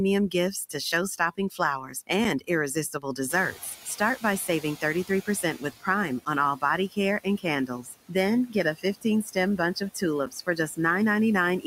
premium gifts to show-stopping flowers and irresistible desserts. Start by saving 33% with Prime on all body care and candles. Then get a 15-stem bunch of tulips for just $9.99